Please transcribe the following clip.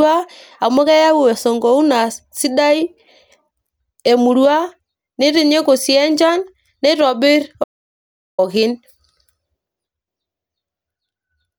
amu keyau esng'ouna sidai emurua, nitinyuku sii enchan, neitobir pooki.